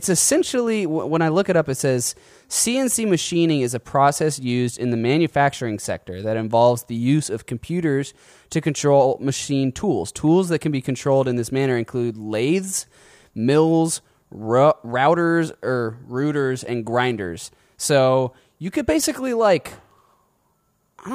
it's essentially when I look it up, it says CNC machining is a process used in the manufacturing sector that involves the use of computers to control machine tools. Tools that can be controlled in this manner include lathes, mills, ru- routers or er, routers, and grinders. So you could basically like I